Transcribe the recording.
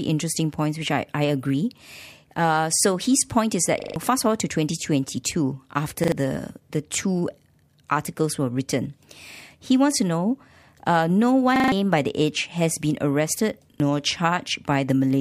interesting points, which I, I agree. Uh, so his point is that you know, fast forward to 2022, after the the two articles were written, he wants to know uh, no one named by the Edge has been arrested nor charged by the Malaysian